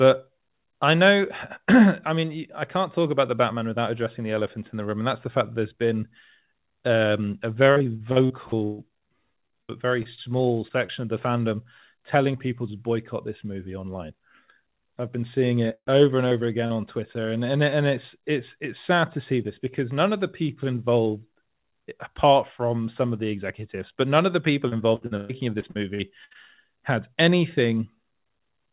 but I know. I mean, I can't talk about the Batman without addressing the elephant in the room, and that's the fact that there's been um, a very vocal but very small section of the fandom telling people to boycott this movie online. I've been seeing it over and over again on Twitter, and and and it's it's it's sad to see this because none of the people involved, apart from some of the executives, but none of the people involved in the making of this movie had anything